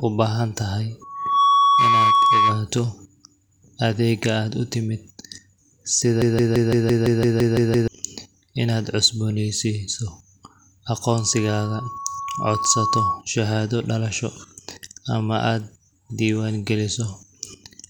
u baahantahay inaad ogaato adeegga aad u timid sida inaad cusboonaysiiso aqoonsigaaga, codsato shahaado dhalasho, ama aad diiwaangeliso